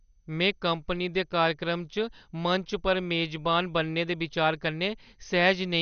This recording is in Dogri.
में कंपनी दे कार्यक्रम च मंच पर मेजबान बनने दे बिचार कन्नै सैह्‌ज